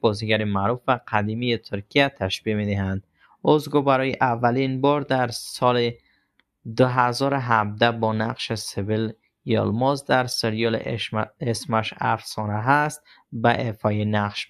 بازیگر معروف و قدیمی ترکیه تشبیه می دهند. اوزگو برای اولین بار در سال 2017 با نقش سویل یالماز در سریال اسمش افسانه هست به افای نقش